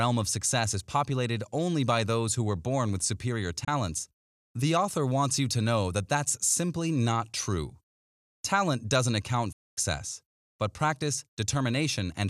realm of success is populated only by those who were born with superior talents, the author wants you to know that that's simply not true. Talent doesn't account success, but practice, determination, and